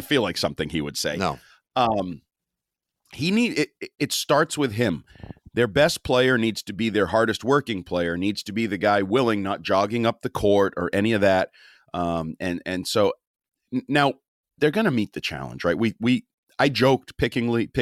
feel like something he would say. No. Um, he need it, it starts with him. Their best player needs to be their hardest working player, needs to be the guy willing, not jogging up the court or any of that. Um, and and so now they're going to meet the challenge, right? We we I joked pickingly